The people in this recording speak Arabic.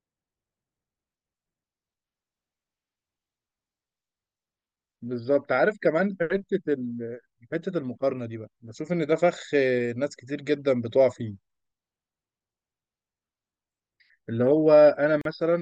بالظبط عارف كمان حتة ال... حتة المقارنة دي بقى بشوف ان ده فخ آه، ناس كتير جدا بتقع فيه اللي هو انا مثلا